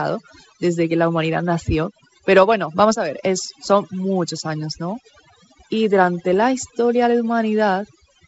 desde que la humanidad nació, pero bueno, vamos a ver, es, son muchos años, ¿no? Y durante la historia de la humanidad